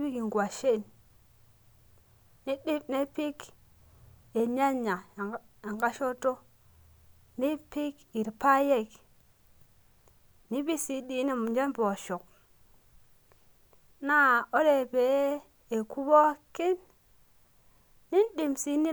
nipik inkuashen nidip nipik irnyanya enka enkae shoto nipik irpayek nipik sii dii ninye impoosho naa ore pee eku pookin nindim sii